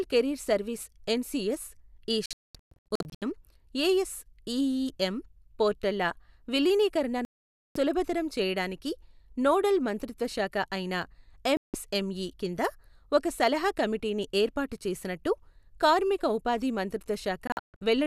career service NCS, e Shram, Udyam, ASEEM పోర్టళ్ళ విలీనీకరణను సులభతరం చేయడానికి నోడల్ మంత్రిత్వ శాఖ అయిన ఎంఎస్ఎంఇ కింద ఒక సలహా కమిటీని ఏర్పాటు చేసినట్టు కార్మిక ఉపాధి మంత్రిత్వ శాఖ